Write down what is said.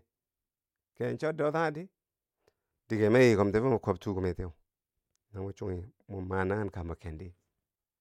ke chor dotongher di dige ma yiikomti ma kwoob tuu kume tiyeu, no mo chunghimo ma nanghen kambokendi,